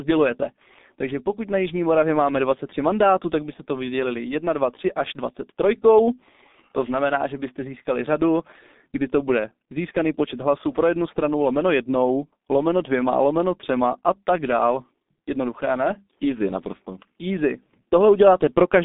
rozdělujete. Takže pokud na Jižní Moravě máme 23 mandátů, tak byste to vydělili 1, 2, 3 až 23. To znamená, že byste získali řadu, kdy to bude získaný počet hlasů pro jednu stranu lomeno jednou, lomeno dvěma, lomeno třema a tak dál. Jednoduché, ne? Easy naprosto. Easy. Tohle uděláte pro každou